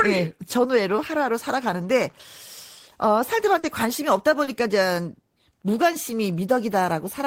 예, 전후회로 하루하루 살아가는데 어, 상대방한테 관심이 없다 보니까 전 무관심이 미덕이다라고